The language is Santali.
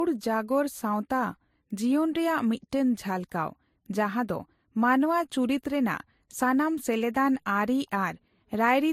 ᱡᱟᱜᱚᱨ ᱥᱟᱣᱛᱟ ᱡᱤᱭᱚᱱ ᱨᱮᱭᱟᱜ ᱢᱤᱫᱴᱟᱝ ᱡᱷᱟᱞᱠᱟᱣ, ᱡᱟᱦᱟᱸ ᱫᱚ ᱢᱟᱱᱣᱟ ᱪᱩᱨᱤᱛ ᱨᱮᱱᱟᱜ ᱥᱟᱱᱟᱢ ᱥᱮᱞᱮᱫᱟᱱ ᱟᱹᱨᱤ ᱟᱨ ᱨᱟᱭᱨᱤᱛ